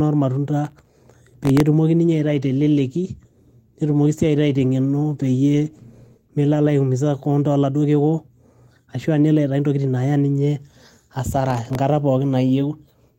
oo matunda pee etumoki ninye aitayu teleleki, netumoki sii aitayu tenkeno peyie melo aiumisa kewon too laduo kiku arashu nelo aitayu intokitin naaya ninye asara enkata pookin nayieu